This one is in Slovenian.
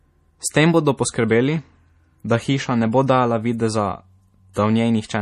S tem bodo poskrbeli, da hiša ne bo dajala videza, da v njej nihče